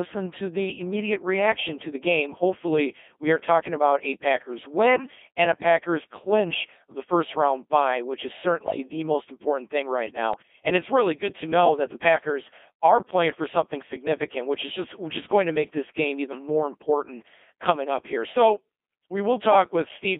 listen to the immediate reaction to the game. Hopefully, we are talking about a Packers win and a Packers clinch the first round bye, which is certainly the most important thing right now. And it's really good to know that the Packers are playing for something significant, which is just which is going to make this game even more important coming up here. So we will talk with Steve